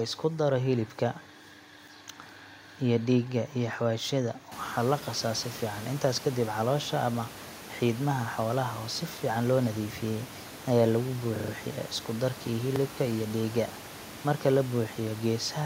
isku daro hilibka iyo dhiigga iyo xawaashyada, waxaa la qasaa si fiican. Intaas kadib, caloosha ama xiidmaha xoolaha — oo si fiican loo nadiifiyey ayaa lagu buuxiyaa isku darkii hilibka iyo dhiigga. Marka la buuxiyo, geesaha